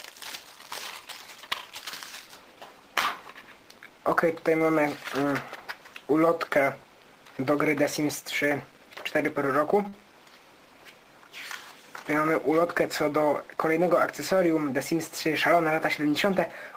Ok, tutaj mamy mm, ulotkę do gry The Sims 3 4 pory roku. Tutaj mamy ulotkę co do kolejnego akcesorium The Sims 3 Szalone lata 70.,